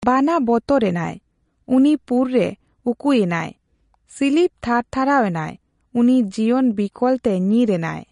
ᱵᱟᱱᱟ ᱵᱚᱛᱚᱨ ᱮᱱᱟᱭ ᱾ᱩᱱᱤ ᱯᱩᱨ ᱨᱮ ᱩᱠᱩᱭᱮᱱᱟᱭ ᱾ᱥᱤᱞᱤᱵ ᱛᱷᱟᱨ ᱛᱷᱟᱨᱟᱣ ᱮᱱᱟᱭ ᱾ᱩᱱᱤ ᱡᱤᱵᱚᱱ ᱵᱤᱠᱚᱞ ᱛᱮ ᱧᱤᱨ ᱮᱱᱟᱭ ᱾